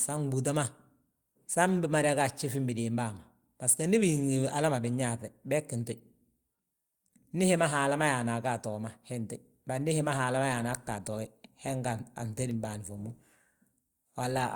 san gbúuta ma, san bimada gaa a gjifin bidéen bàa ma. Bbasgo ndi bigi ngi hala ma binyaaŧi, beegin téyi, ndi hi ma Haala ma yaani, aga atoo ma hen téyi. Bari ndu hi ma Haala ma yaani aa gga atoye, he nga a fntédin bân fommu. Walla